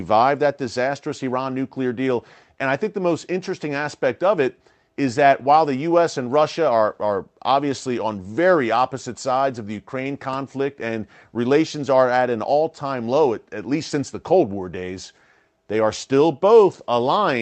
revive that disastrous Iran nuclear deal. And I think the most interesting aspect of it is that while the U.S. and Russia are, are obviously on very opposite sides of the Ukraine conflict and relations are at an all time low, at, at least since the Cold War days, they are still both aligned